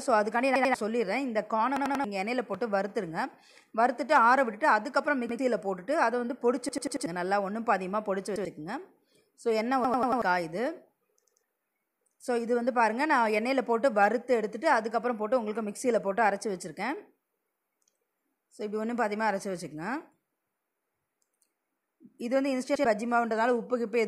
so அதுக்காண்டி நான் இப்போ சொல்லிடுறேன் இந்த கானை வந்து நீங்கள் எண்ணெயில் போட்டு வறுத்துருங்க வறுத்துட்டு ஆற விட்டுட்டு அதுக்கப்புறம் மிக்சியில் போட்டுட்டு அதை வந்து பொடிச்சு வச்சுக்கோங்க நல்லா ஒன்றும் பாதியமாக பொடிச்சு வச்சுக்கோங்க ஸோ என்ன ஒரு சைட் காயுது ஸோ இது வந்து பாருங்கள் நான் எண்ணெயில் போட்டு வறுத்து எடுத்துகிட்டு அதுக்கப்புறம் போட்டு உங்களுக்கு மிக்சியில் போட்டு அரைச்சி வச்சுருக்கேன் ஸோ இப்படி ஒன்றும் பாதியமாக அரைச்சி வச்சுக்கோங்க இது வந்து இன்ஸ்டன்ட் பஜ்ஜி மாவுன்றதுனால உப்பு கிப்பு